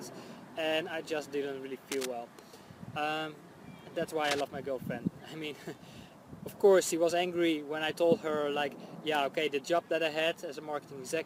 and I just didn't really feel well. Um, that's why I love my girlfriend. I mean, of course, she was angry when I told her, like, yeah, okay, the job that I had as a marketing executive,